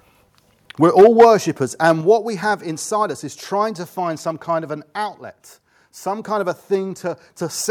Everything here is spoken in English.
We're all worshippers, and what we have inside us is trying to find some kind of an outlet some kind of a thing to, to